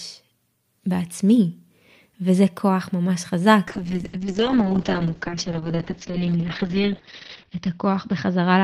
בעצמי, וזה כוח ממש חזק, ו, וזו המהות העמוקה של עבודת הצללים, היא להחזיר את הכוח בחזרה